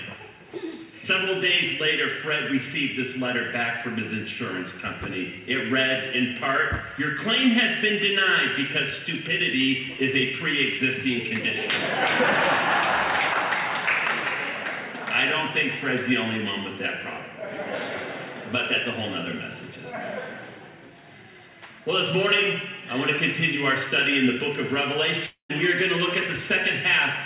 Several days later, Fred received this letter back from his insurance company. It read, in part, Your claim has been denied because stupidity is a pre existing condition. I don't think Fred's the only one with that problem. But that's a whole other message. Well, this morning, I want to continue our study in the book of Revelation, and we are going to look at the second half